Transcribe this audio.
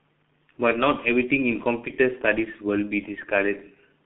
but not everything in computer studies will be discarded